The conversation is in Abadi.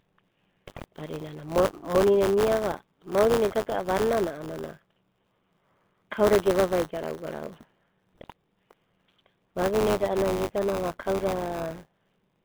badina monina emiava. Maurina egaga’ava aninana a'anana kauda ge vavai garau garau. Vavine da gegana kauda.